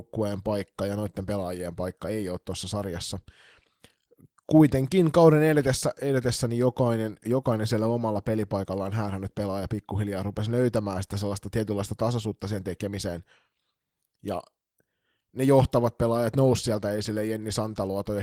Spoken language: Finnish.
joukkueen paikka ja noiden pelaajien paikka ei ole tuossa sarjassa kuitenkin kauden edetessä, edetessä niin jokainen, jokainen siellä omalla pelipaikallaan häärännyt pelaaja pikkuhiljaa rupesi löytämään sitä sellaista tietynlaista tasaisuutta sen tekemiseen. Ja ne johtavat pelaajat nousi sieltä esille, Jenni Santaluoto ja